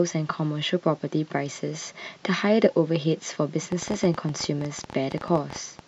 and commercial property prices the higher the overheads for businesses and consumers bear the costs